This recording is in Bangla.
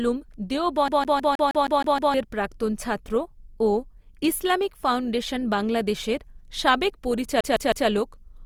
উলুম দেওবন্দের প্রাক্তন ছাত্র ও ইসলামিক ফাউন্ডেশন বাংলাদেশের সাবেক পরিচালক